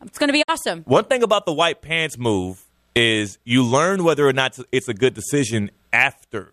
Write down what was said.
It's going to be awesome. One thing about the white pants move is you learn whether or not it's a good decision after